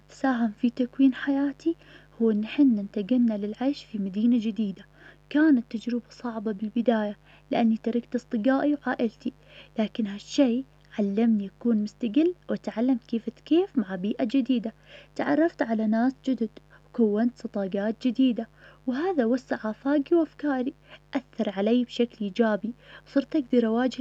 ساهم في تكوين حياتي, هوا ان حنا انتقلنا للعيش في مدينة جديدة, كانت تجربة صعبة بالبداية, لأني تركت اصدجائي وعائلتي, لكن هالشي علمني اكون مستقل, وتعلمت كيف اتكيف مع بيئة جديدة, تعرفت على ناس جدد, كونت صداجات جديدة, وهذا وسع آفاجي أفكاري, أثر علي بشكل ايجابي, صرت أقدر أواجه